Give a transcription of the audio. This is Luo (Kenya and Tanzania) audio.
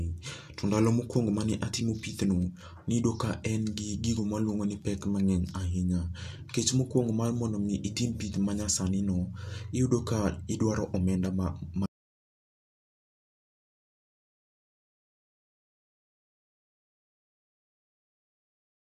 .To ndalo mokuongo ma ne atimo piythno ni yudo ka ne en gi pek mangeny ahinya nikech mokuongo mondo itim tich ma nyasani no iyudo ka idwaro omenda